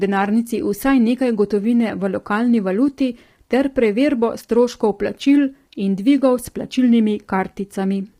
denarnici vsaj nekaj gotovine v lokalni valuti ter preverbo stroškov plačil in dvigov s plačilnimi karticami.